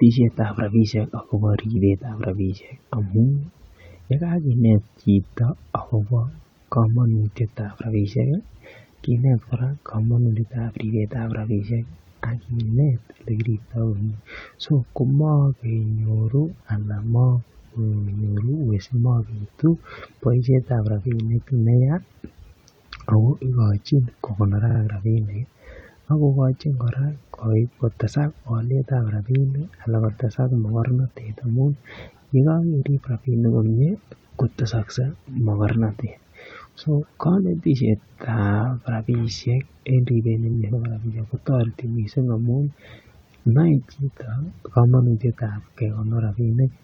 ab rabisiek akobo ribetab rabisiek amun yekakinet chito agobo kamanutiet ab rabisiek kinet kora kamanutiet ab ribet ab rabisiek ak kinet Ole kiriptoi komie so komokenyoru anan mabitu boisiet ab rabinik ne ya ako igochin kogonorak rabinik ak kogochin kora kotesak alyetab rabinik ak kotesak mogornatet amun ye ko kerib rabinik komie kotesoksei mogornatet so konetisiet ab rabisiek en ribet ab rabisiek kotoreti mising amun noe chito kamanutiet ab kegonor rabinik